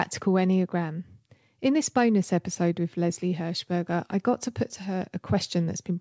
Practical Enneagram. In this bonus episode with Leslie Hershberger, I got to put to her a question that's been